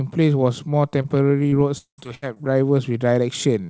place was more temporary road sign to help drivers with direction